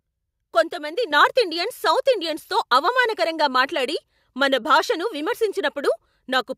కొంతమంది north Indians south ఇండియన్సుతో అవమానకరంగా మాట్లాడి, మన భాషను విమర్శించినప్పుడు నాకు